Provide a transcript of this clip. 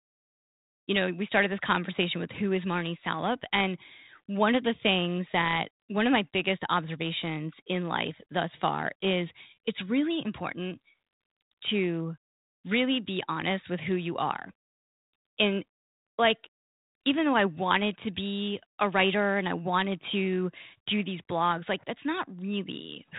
who I am. You know, we started this conversation with who is Marnie Salop. And one of the things that, one of my biggest observations in life thus far is it's really important to really be honest with who you are. And, like, even though I wanted to be a writer and I wanted to do these blogs, like that's not really